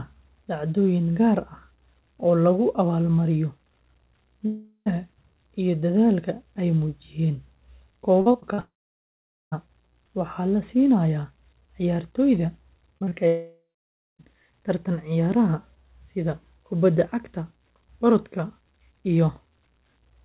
dhacdooyin gaar ah oo lagu abaalmariyo guulaha iyo dadaalka ay muujiyeen. Koobabka waxaa la siinayaa ciyaartoyda marka tartanka ciyaaraha sida kubadda cagta, orodka, iyo